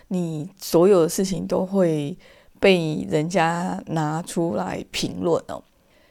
你所有的事情都会。被人家拿出来评论哦。